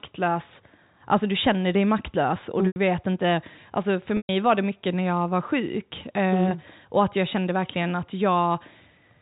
maktlös, alltså du känner dig maktlös och mm. vet inte, alltså för mig var det mycket när jag var sjuk eh, mm. och att jag kände verkligen att jag